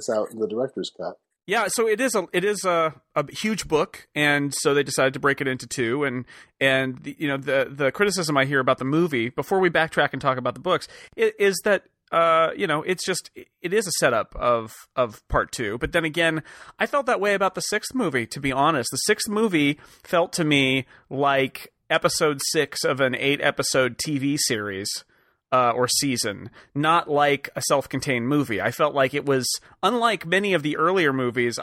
it's out in the director's cut. Yeah, so it is a it is a, a huge book, and so they decided to break it into two. And and the, you know the the criticism I hear about the movie before we backtrack and talk about the books is that uh, you know, it's just it is a setup of of part two. But then again, I felt that way about the sixth movie. To be honest, the sixth movie felt to me like episode six of an eight episode TV series uh, or season, not like a self contained movie. I felt like it was, unlike many of the earlier movies,